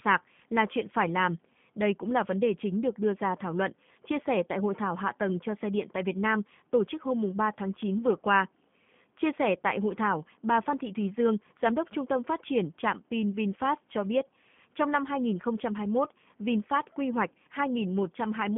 sạc là chuyện phải làm. Đây cũng là vấn đề chính được đưa ra thảo luận, chia sẻ tại hội thảo hạ tầng cho xe điện tại Việt Nam tổ chức hôm 3 tháng 9 vừa qua. Chia sẻ tại hội thảo, bà Phan Thị Thùy Dương, Giám đốc Trung tâm Phát triển Trạm Pin VinFast cho biết, trong năm 2021, VinFast quy hoạch 2.121